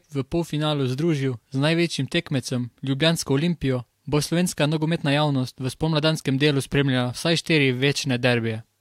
v polfinalu združil z največjim tekmecem, ljubljansko Olimpijo, bo slovenska nogometna javnost v spomladanskem delu spremljala vsaj štiri večne derbije.